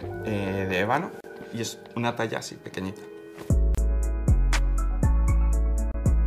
eh, de ébano y es una talla así, pequeñita.